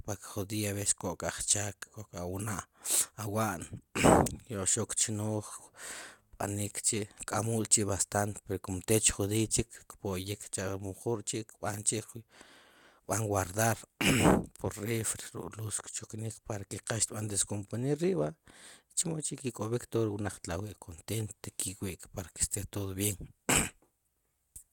para ju día a veces kok ajchaj ko awna', awa'n, ktoqxok chnooj, kb'anik chi', kk'amul chi' bastante ri kum tech ju día chik kpoyik cha' mejor chi' kb'anchi', kb'an guardar pr refri, ruk' luz kchuknik para que qal xb'an descomponer rib' va chemok'chi kkóbik todo wnaq tla' wi' contento ki' wi'k para que este todo bien